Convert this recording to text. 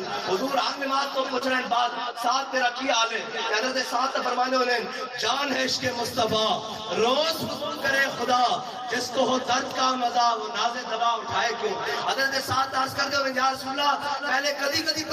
हुजूर आज नमाज तो पूछ रहे बाद साथ तेरा की हाल है हजरत साथ तो फरमाने वाले जान है इश्क मुस्तफा रोज करे खुदा जिसको हो दर्द का मजा वो नाजे दबा उठाए क्यों हजरत साथ अर्ज कर दो यार सुनला पहले कभी कभी